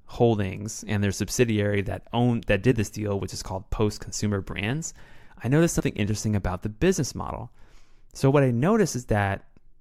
Holdings and their subsidiary that owned that did this deal, which is called Post Consumer Brands, I noticed something interesting about the business model. So, what I noticed is that